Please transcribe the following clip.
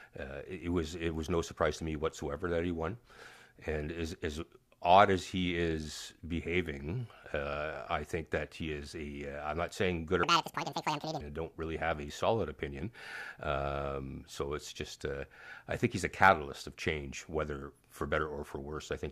uh, it, it was it was no surprise to me whatsoever that he won. And as, as odd as he is behaving, uh, I think that he is a. Uh, I'm not saying good or bad at this point, and thankfully I'm Canadian and don't really have a solid opinion. Um, so it's just, uh, I think he's a catalyst of change, whether for better or for worse. I think